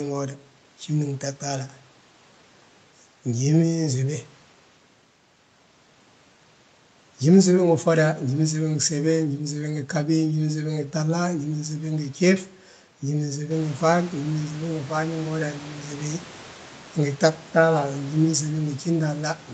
faajingooda, gjimin ngi gtahtaala, gjimin ngi gjintahla njiminsibi njiminsibi ngi ffoda, gjimin ngi gsiibi, gjimin ngi ghabi, gjimin ngi gtahla, gjimin ngi gjiif, gjimin ngi faaj gjimin ngi faajingooda, gjimin ngi gtahtaala, gjimin ngi gjintahla